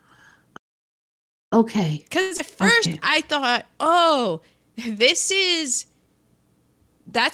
okay. Because at first okay. I thought, oh, this is that's